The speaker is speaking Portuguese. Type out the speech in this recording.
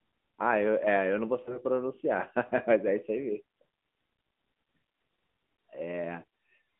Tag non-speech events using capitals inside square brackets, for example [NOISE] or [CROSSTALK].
Ah, eu, é, eu não vou saber pronunciar, [LAUGHS] mas é isso aí mesmo. É.